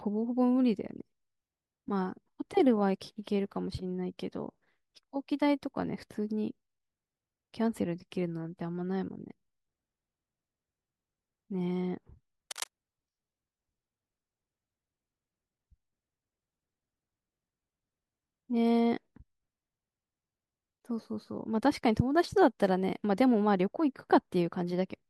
ほぼほぼ無理だよね。まあ、ホテルは行けるかもしんないけど、飛行機代とかね、普通にキャンセルできるなんてあんまないもんね。ねえ。ねえ。そうそうそう。まあ確かに友達とだったらね、まあでもまあ旅行行くかっていう感じだけ